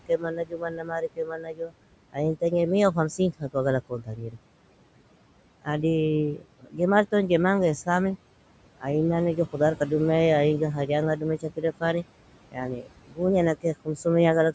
man ju, manna marikag manna ju, ayin tagnie مية وخمسين خطوة galakon tagniri, adi jimalton jimange samin, ayin nani ju khudarka dume, ayin ju haja anga dumecha kirifani, yani gugna nakaig خمسمية galag